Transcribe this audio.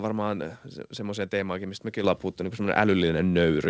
varmaan se, semmoiseen teemaankin, mistä mekin ollaan puhuttu, niin semmoinen älyllinen nöyryys